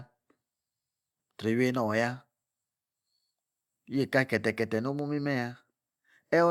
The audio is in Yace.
tsri iwienor ya, yeka kete nomuo mimeya. Eh